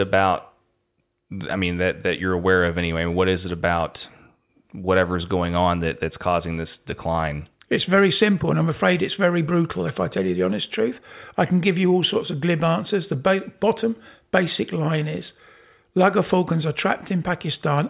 about? I mean, that that you're aware of anyway. What is it about Whatever is going on that, that's causing this decline? It's very simple, and I'm afraid it's very brutal, if I tell you the honest truth. I can give you all sorts of glib answers. The ba- bottom basic line is lugger falcons are trapped in Pakistan